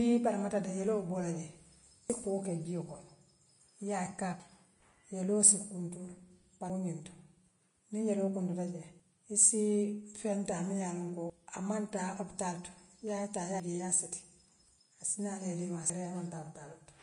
nii barmata dee yeloo be boola jee koo ke jioo kono yaa karkar yeloo si kuntu barmoo ňiŋ to niŋ yeloo kuntutale issii feer taa muŋ yaa loŋ koo amaŋ taa opitaaloto yaa taa yaa kijee yaa siti assi naala i niŋ mansakeriyaa imaŋ taa opitaaloti.